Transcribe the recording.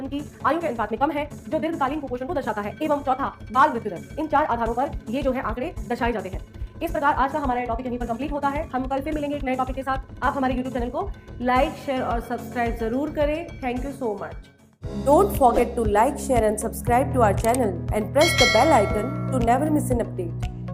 उनकी आयु के अनुपात में कम है जो दीर्घकालीन कुपोषण को दर्शाता है एवं चौथा बाल मृत्यु दर इन चार आधारों पर ये जो है आंकड़े दर्शाए जाते हैं इस प्रकार आज का हमारा ये टॉपिक यहीं पर कंप्लीट होता है हम कल फिर मिलेंगे एक नए टॉपिक के साथ आप हमारे यूट्यूब चैनल को लाइक शेयर और सब्सक्राइब ज़रूर करें thank you so much don't forget to like share and subscribe to our channel and press the bell icon to never miss an update